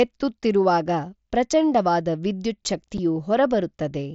ಕೆತ್ತುತ್ತಿರುವಾಗ ಪ್ರಚಂಡವಾದ ವಿದ್ಯುಚ್ಛಕ್ತಿಯು ಹೊರಬರುತ್ತದೆ